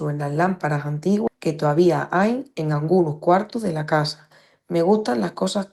enas lámparas antiguas que tovía ain en angunus quartus dela casa. Me gustan las cosas